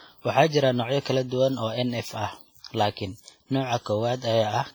Waxaa jira noocyo kala duwan oo NF ah, laakiin nooca kowaad ayaa ah